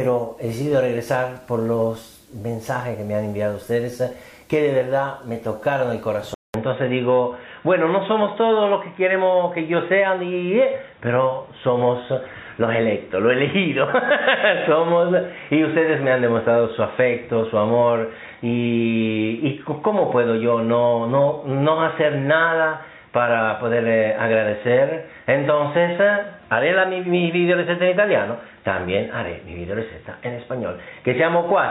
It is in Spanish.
pero he decidido regresar por los mensajes que me han enviado ustedes eh, que de verdad me tocaron el corazón. Entonces digo, bueno, no somos todos los que queremos que yo sea, eh, pero somos los electos, los elegidos somos y ustedes me han demostrado su afecto, su amor y, cómo puedo yo no, no, no hacer nada para poderle agradecer. Entonces eh, haré la, mi, video receta en italiano, también haré mi video receta en español. Que seamos 4,